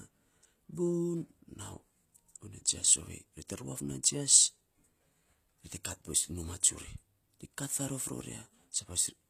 burny nau unya jias ovei. Ri te ruaf na jias ri te kat bus numa tsuri. Ri ka farof ror ya an sapos